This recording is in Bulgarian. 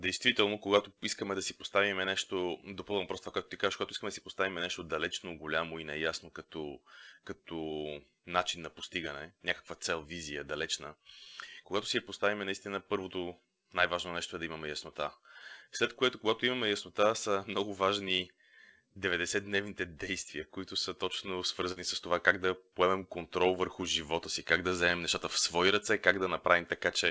действително, когато искаме да си поставим нещо, допълвам просто това, както ти кажеш, когато искаме да си поставим нещо далечно, голямо и неясно като, като начин на постигане, някаква цел, визия, далечна, когато си я поставим наистина първото, най-важно нещо е да имаме яснота. След което, когато имаме яснота, са много важни 90-дневните действия, които са точно свързани с това как да поемем контрол върху живота си, как да вземем нещата в свои ръце, как да направим така, че